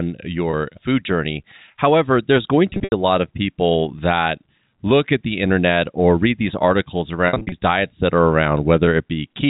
your food journey. However, there's going to be a lot of people that look at the internet or read these articles around these diets that are around, whether it be